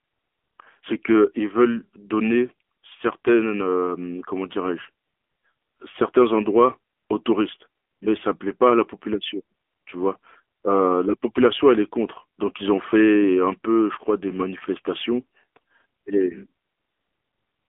c'est que ils veulent donner certaines, euh, comment dirais-je certains endroits aux touristes, mais ça plaît pas à la population, tu vois. Euh, la population, elle est contre. Donc, ils ont fait un peu, je crois, des manifestations. Et...